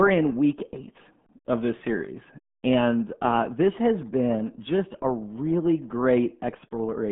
We're in week eight of this series, and uh, this has been just a really great exploration